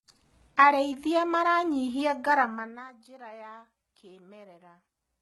Arĩithia maranyihia ngarama na njĩra ya kĩmerera.